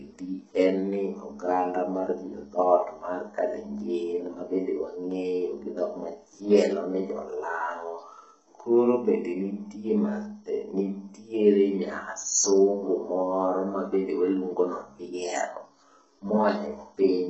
en ni oganda mar dhot mar Kalenjin mabende wang'eyo gi dhok machielo ni jolang'o. Koro bende nitie nitiere nyasungu moro mabende waluongo nodiero moa e pinygi